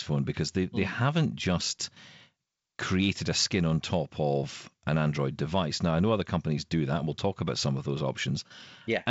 phone because they, they mm. haven't just created a skin on top of an Android device. Now, I know other companies do that, and we'll talk about some of those options. Yeah.